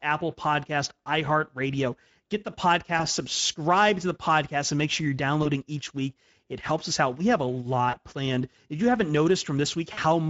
Apple Podcast, iHeartRadio. Get the podcast, subscribe to the podcast, and make sure you're downloading each week. It helps us out. We have a lot planned. If you haven't noticed from this week how